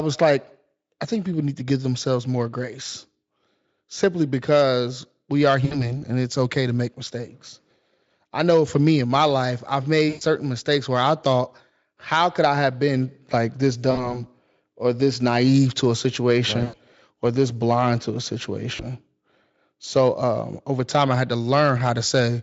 was like, I think people need to give themselves more grace simply because we are human and it's okay to make mistakes. I know for me in my life, I've made certain mistakes where I thought, how could I have been like this dumb or this naive to a situation or this blind to a situation? So um, over time, I had to learn how to say,